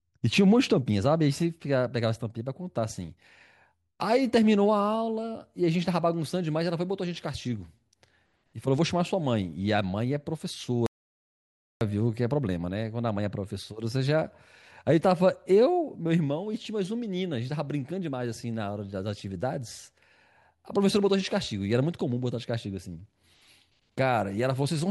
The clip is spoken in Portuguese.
E tinha um monte de tampinha, sabe? Aí você fica- pegava essa tampinha pra contar, assim. Aí terminou a aula e a gente tava bagunçando demais. Ela foi e botou a gente de castigo. E falou, vou chamar sua mãe. E a mãe é professora. viu que é problema, né? Quando a mãe é professora, você já. Aí tava eu, meu irmão e tinha mais um menina. A gente tava brincando demais, assim, na hora das atividades. A professora botou a gente de castigo. E era muito comum botar de castigo, assim. Cara, e ela falou, vocês vão